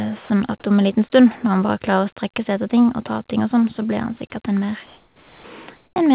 Sånn at om en liten stund, når han bare klarer å strekke seg etter ting og ta ting og sånn, så blir han sikkert en mer en